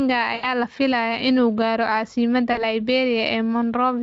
ayaa la filayaa inuu gaaro caasimadda Liberia ee Monrovia si uu u guddoomo abaalmarinta maalinta